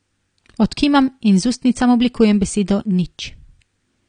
Odkimam in z ustnicami oblikujem besedo nič.